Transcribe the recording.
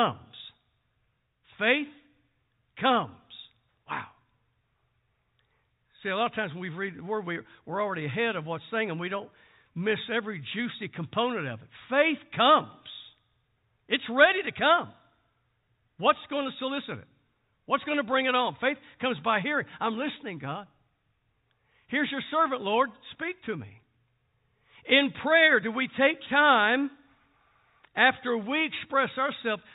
comes. Faith comes. Wow. See, a lot of times when we read the word, we're, we're already ahead of what's saying, and we don't, miss every juicy component of it. Faith comes, it's ready to come. What's going to solicit it? What's going to bring it on? Faith comes by hearing. I'm listening, God. Here's your servant, Lord. Speak to me. In prayer, do we take time after we express ourselves?